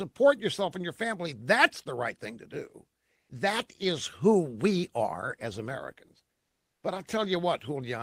support yourself and your family, that's the right thing to do. That is who we are as Americans. But I'll tell you what, Julian,